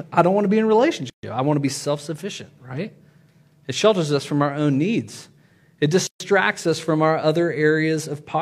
I don't want to be in a relationship. I want to be self sufficient, right? It shelters us from our own needs, it distracts us from our other areas of